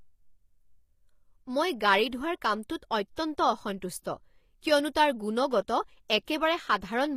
মই গাড়ী ধোৱাৰ কামটোত অত্যন্ত অসন্তুষ্ট কিয়নো তাৰ গুণগত একেবাৰে সাধাৰণ